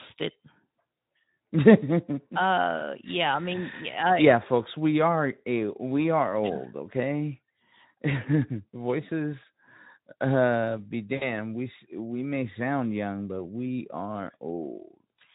it. uh yeah i mean yeah, I, yeah folks we are a, we are old okay voices uh be damned we we may sound young but we are old